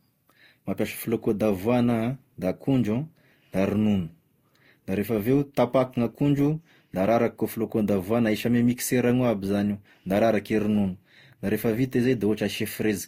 mapiasa flocon d'avoine a, da akondo, da ronono, refa aveo tapahiko gn'akondro da ararako flocon d'avoine ahisy ame mixeur agno aby zany da araraky e ronono, da refa vita zay da ohatra asia frezy